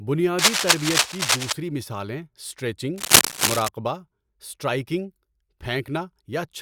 بنیادی تربیت کی دوسری مثالیں اسٹریچنگ، مراقبہ، اسٹرائکنگ، پھینکنا یا